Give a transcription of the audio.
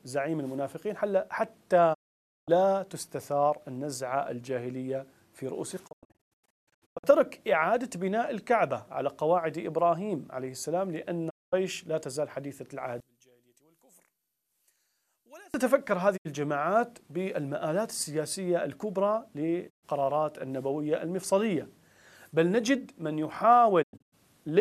زعيم المنافقين حتى لا تستثار النزعة الجاهلية في رؤوس قومه وترك إعادة بناء الكعبة على قواعد إبراهيم عليه السلام لأن قريش لا تزال حديثة العهد بالجاهلية والكفر ولا تتفكر هذه الجماعات بالمآلات السياسية الكبرى للقرارات النبوية المفصلية بل نجد من يحاول